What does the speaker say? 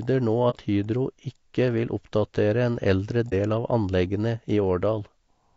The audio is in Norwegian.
nå at Hydro ikke vil oppdatere en eldre del av anleggene i Årdal.